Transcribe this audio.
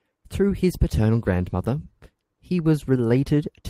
Through his paternal grandmother, he was related